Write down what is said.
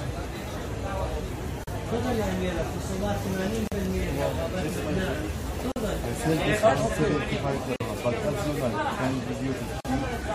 I this 75 but as you can give you 30,